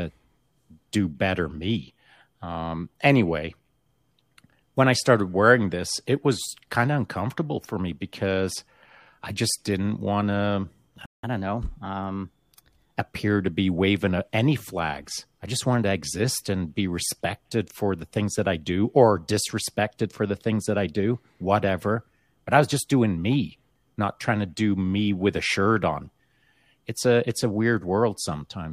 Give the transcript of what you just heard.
do better me um, anyway, when I started wearing this, it was kind of uncomfortable for me because I just didn't want to, I don't know, um, appear to be waving any flags. I just wanted to exist and be respected for the things that I do or disrespected for the things that I do, whatever. But I was just doing me, not trying to do me with a shirt on. It's a it's a weird world sometimes,